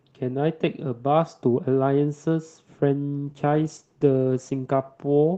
can I take a bus to Alliance Francaise De Singapour